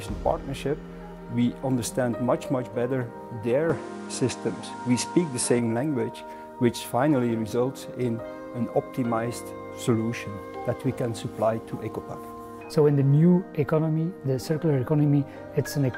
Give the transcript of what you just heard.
partnership, we understand much, much better their systems. We speak the same language which finally results in an optimized solution that we can supply to Ekopak. So in the new economy, the circular economy, it's an